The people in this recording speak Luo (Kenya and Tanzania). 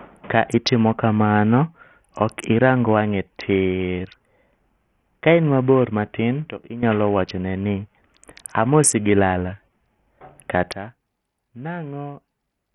ka itimo kamano ok irang wange tir. Ka en mabor matin to inyalo wachone ni amosi gi lala. Kata nang'o.